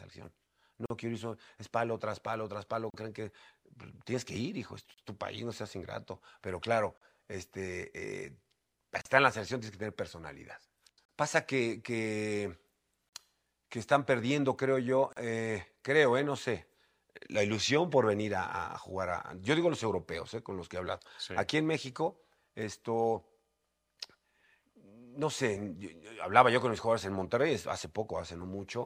selección. No quiero ir, es palo tras palo tras palo. Creen que pues, tienes que ir, hijo, es tu país, no seas ingrato. Pero claro, este, eh, estar en la selección tienes que tener personalidad. Pasa que, que, están perdiendo, creo yo, eh, creo, eh, no sé, la ilusión por venir a, jugar a. Yo digo los europeos, con los que he hablado. Aquí en México, esto no sé, hablaba yo con mis jugadores en Monterrey hace poco, hace no mucho,